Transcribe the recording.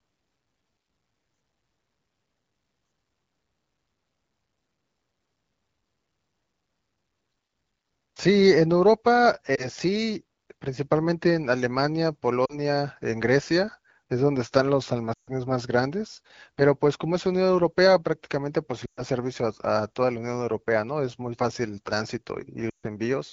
Sí, en Europa, eh, sí, principalmente en Alemania, Polonia, en Grecia, es donde están los almacenes más grandes, pero pues como es Unión Europea, prácticamente pues servicio a, a toda la Unión Europea, ¿no? Es muy fácil el tránsito y, y envíos.